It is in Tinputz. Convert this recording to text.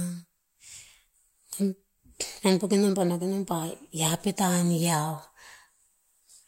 bihaen po ke nom pah no ke nom pa hiav pet a han hiav.